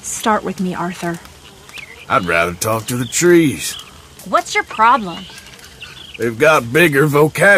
start with me, Arthur. I'd rather talk to the trees. What's your problem? They've got bigger